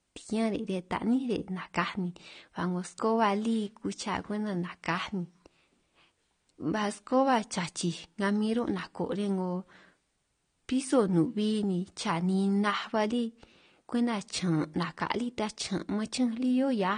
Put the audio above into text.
tikián re' riñan ta'ní re' nakaj ni, ba 'ngo eskoba lí kucha' kwenta nakaj ni ba eskoba chachij nga min ro' nako' riñan 'ngo piso nu'bi ni, cha ninaj ba lí kwenta chan' nakaj lí ta cha' maan chanj lí hio'ó hiaj